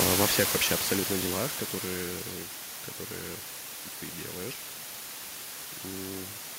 во всех вообще абсолютно делах, которые, которые ты делаешь.